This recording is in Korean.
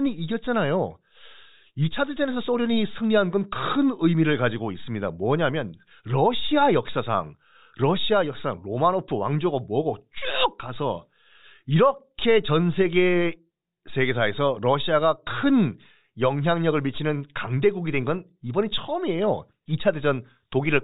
이겼잖아요. 2차 대전에서 소련이 승리한 건 큰 의미를 가지고 있습니다. 뭐냐면 러시아 역사상 러시아 역사상 로마노프 왕조가 뭐고 쭉 가서 이렇게 전 세계 세계사에서 러시아가 큰 영향력을 미치는 강대국이 된 건 이번이 처음이에요. 2차 대전 독일을